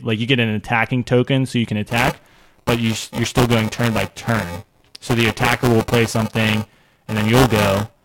like you get an attacking token, so you can attack, but you you're still going turn by turn. So the attacker will play something, and then you'll go,